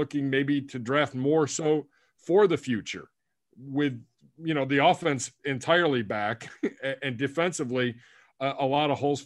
looking maybe to draft more so for the future with, you know, the offense entirely back and defensively? a, a lot of holes